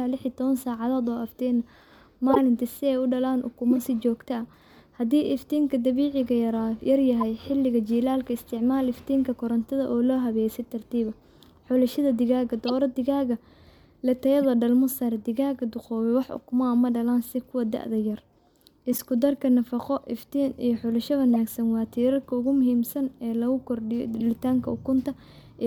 lix iyo toban saacadood oo iftiin ah maalintii si ay ukumo u sii dhalaan si joogto ah. Haddii iftiinka dabiiciga ahi yaryahay xilliga jiilaalka, isticmaal iftiin koronto oo loo habeeyay si tartiib tartiib ah. Xulashada digaagga dhalmada Dooro noocyada digaagga leh tayada dhalmo sare, Digaag duqoobay wax ukumo ah ma dhalaan sida kuwii da’ yar. Isku darka nafaqo, iftiin, deegaanka wanaagsan, iyo maarayn sax ah oo xagga taranka ah waa tiirarka ugu muhiimsan ee lagu kordhiyo dhalitaanka ukunta iyo